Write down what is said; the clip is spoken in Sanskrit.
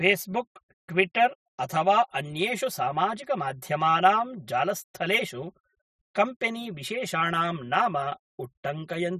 फ़ेस्बुक्, ट्विटर्, अथवा अन्येषु सामाजिकमाध्यमानां जालस्थलेषु कम्पेनीविशेषाणां नाम उट्टङ्कयन्तु।